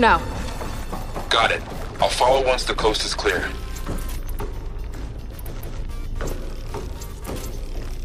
now. Got it. I'll follow once the coast is clear.